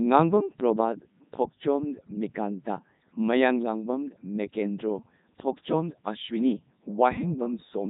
Ngangbam Provat Thokchom Mikanta Mayanglambam Mekendro Thongchom Aswini Wahengbam Somi